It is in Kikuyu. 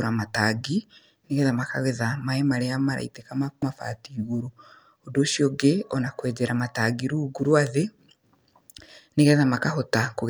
matangi nĩgetha makagetha maaĩ marĩa maraitĩka ma mabati igũrũ. Ũndũ ũcio ũngĩ, ona kwenjera matangi rungu rwathĩ nĩgetha makahota